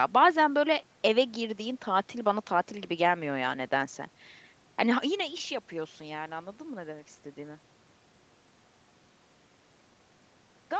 Bazen böyle eve girdiğin tatil bana tatil gibi gelmiyor ya nedense. Hani yine iş yapıyorsun yani anladın mı ne demek istediğimi?